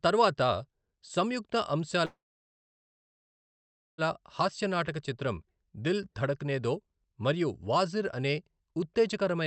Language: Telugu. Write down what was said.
తర్వాత, సంయుక్త అంశాల హాస్య నాటక చిత్రం 'దిల్ ధడక్నే దో', మరియు ' వాజిర్ ' అనే ఉత్తేజకరమైన